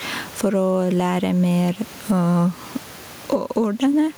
For å lære mer o ordene.